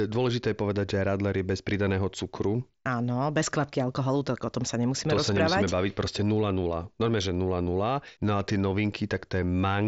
dôležité je povedať, že Radler je bez pridaného cukru. Áno, bez kvapky alkoholu, tak o tom sa nemusíme to rozprávať. To sa nemusíme baviť, proste 0 Normálne, že 0-0. No a tie novinky, tak to je